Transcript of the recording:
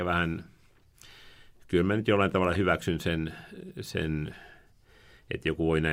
vähän, kyllä mä nyt jollain tavalla hyväksyn sen, sen että joku voi näin